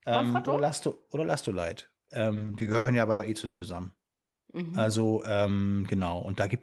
Ähm, Frotto? Oder, Lasto, oder Ähm, die gehören ja aber eh zusammen. Mhm. Also, ähm, genau. Und da gibt